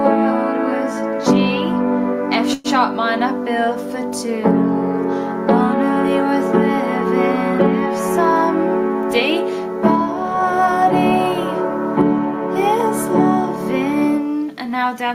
got mine, I built for two. Only worth living if someday body is loving. And now down